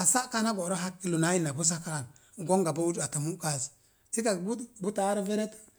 a sa'ka an a bo̱'rə hakkilo naa ina pu zakrə an, gonga boo uz atə mu, ka az rikak buta aarə veret